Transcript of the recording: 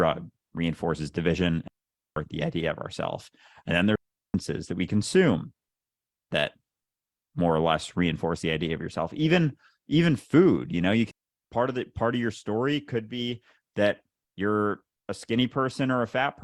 drug reinforces division the idea of ourself and then there's substances that we consume that more or less reinforce the idea of yourself even even food you know you part of the part of your story could be that you're a skinny person or a fat